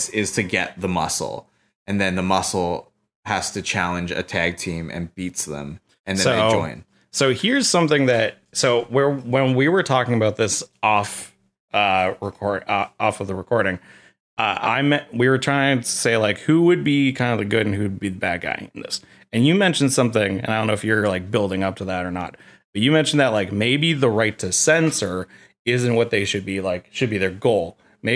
is to get the muscle, and then the muscle has to challenge a tag team and beats them, and then so, they join. So here's something that so where when we were talking about this off uh record uh, off of the recording uh, I met, we were trying to say like who would be kind of the good and who would be the bad guy in this. And you mentioned something, and I don't know if you're like building up to that or not, but you mentioned that like maybe the right to censor isn't what they should be like, should be their goal.